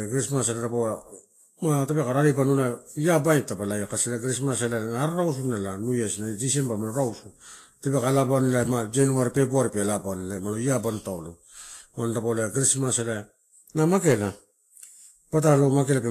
christmas dapau ma tape rarebanu na year bai balaia kasi christmas ele arasunala new year december olo rausu tape ka ala ma january, february pe alaubani, ela malo year banutau lo. Umado dapau christmas le na mageala patalo mageala pe